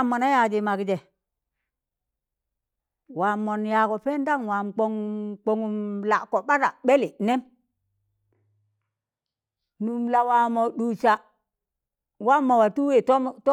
mọna yazị magzẹ waam mọn ya gọ pendam wam kon- kọngụm lạko ɓada ɓeli nem num la waamo ɗusa wam mo watu wei tom- to-